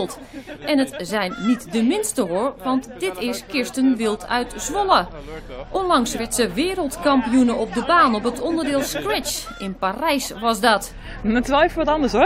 En het zijn niet de minste hoor, want dit is Kirsten Wild uit Zwolle. Onlangs werd ze wereldkampioene op de baan op het onderdeel Scratch. In Parijs was dat. Met wel even wat anders hoor,